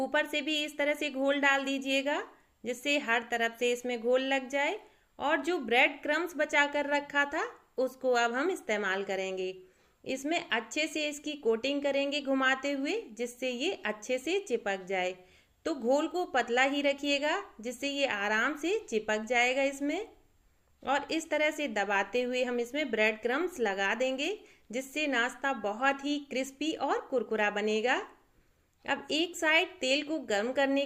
ऊपर से भी इस तरह से घोल डाल दीजिएगा जिससे हर तरफ से इसमें घोल लग जाए और जो ब्रेड क्रम्स बचा कर रखा था उसको अब हम इस्तेमाल करेंगे इसमें अच्छे से इसकी कोटिंग करेंगे घुमाते हुए जिससे ये अच्छे से चिपक जाए तो घोल को पतला ही रखिएगा जिससे ये आराम से चिपक जाएगा इसमें और इस तरह से दबाते हुए हम इसमें ब्रेड क्रम्स लगा देंगे जिससे नाश्ता बहुत ही क्रिस्पी और कुरकुरा बनेगा अब एक साइड तेल को गर्म करने